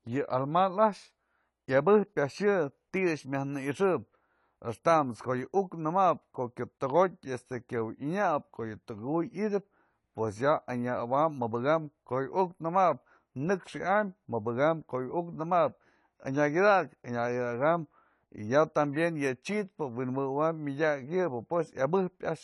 Yë almal a'ax iabëj a'ax yë ti'i a'ax myaj në i'ixëp axtamët's ko'o yë uk nëmap ko'o yë tëkotyë este kyawë anyap ko'o yë tëkëkuy yëtëp pues ya anyawam, mëbëkam, ko'o yë uk namap nëxk ya'am mëbëkam, ko'o yë uk namap anyakatak, anyakatakam ya tambien yë chid wi'in jëwëwa'am madyakë yëbë pues iabëj a'ax